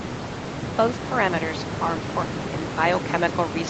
Both parameters are important in biochemical